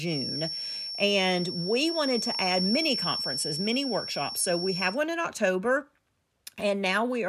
June. And we wanted to add mini conferences, mini workshops. So, we have one in October. And now we